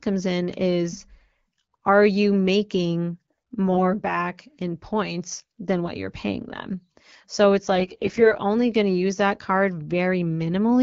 comes in is are you making more back in points than what you're paying them. So it's like if you're only going to use that card very minimally,